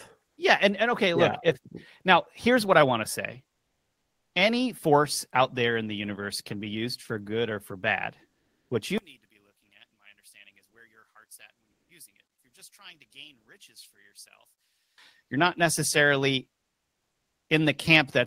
Yeah, and and okay, look, yeah. if now here's what I want to say. Any force out there in the universe can be used for good or for bad. What you need to be looking at, in my understanding, is where your heart's at when you're using it. If you're just trying to gain riches for yourself, you're not necessarily in the camp that's